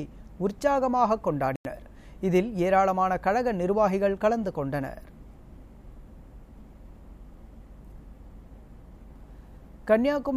உற்சாகமாக கொண்டாடினர் இதில் ஏராளமான கழக நிர்வாகிகள் கலந்து கொண்டனர் கன்னியாகுமரி